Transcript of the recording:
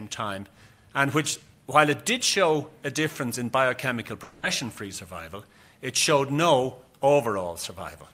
time, and which, while it did show a difference in biochemical progression free survival, it showed no overall survival.